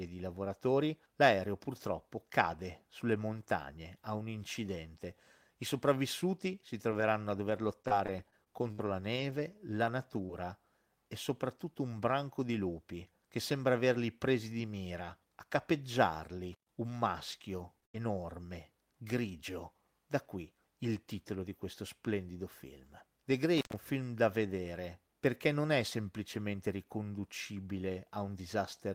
di lavoratori, l'aereo purtroppo cade sulle montagne, ha un incidente. I sopravvissuti si troveranno a dover lottare contro la neve, la natura e soprattutto un branco di lupi che sembra averli presi di mira, a capeggiarli un maschio enorme, grigio. Da qui il titolo di questo splendido film. The Grey film da vedere perché non è semplicemente riconducibile a un disaster